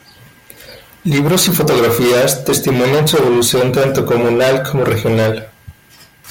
Libros y fotografías testimonian su evolución tanto comunal como regional.